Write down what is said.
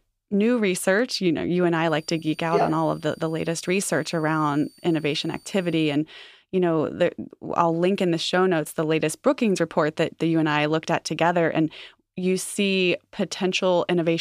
new research you know you and i like to geek out yeah. on all of the, the latest research around innovation activity and you know, the, I'll link in the show notes the latest Brookings report that the, you and I looked at together, and you see potential innovation